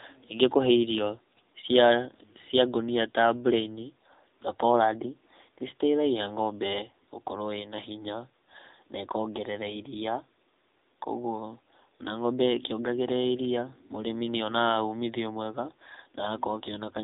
Ningĩ kũhe irio cia cia ngũnia ta bũreni, na poland i, nĩciteithagia ng'ombe gũkorwo ĩna hinya, na ĩkongerera iria, kuoguo, na ng'ombe ĩkĩongagĩrĩra iria, mũrĩmi nĩonaga umithio mwega, na agakorwo akĩona